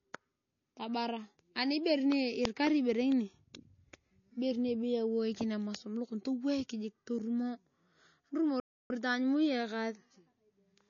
tabara ani ibere ni irikari ibere ngini ibere ni ebeyo aweikin emosom lokon towoik jik torumo taany moi ekaas